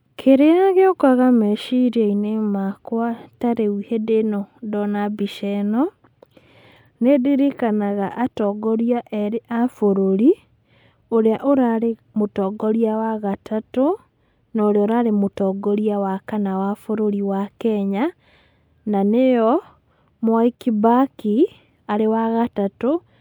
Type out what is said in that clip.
Kĩrĩa gĩũkaga meciria-inĩ makwa rĩrĩa tarĩu hĩndĩ ĩno ndona mbica ĩno, nĩ ndirikanaga atongoria erĩ a bũrũri, ũrĩa ũrarĩ mũtongoria wa gatatũ, na ũrĩa ũrarĩ mũtongoria wakana wa bũrũri wa Kenya, na nĩo Mwai Kibaki, arĩ wa gatatũ,